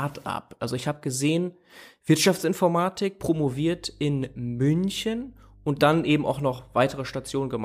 Start-up. Also ich habe gesehen, Wirtschaftsinformatik promoviert in München und dann eben auch noch weitere Stationen gemacht.